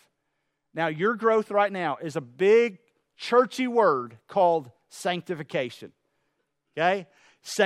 Now, your growth right now is a big churchy word called sanctification. Okay?